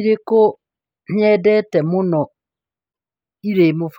irĩkũ iria nyendete mũno ci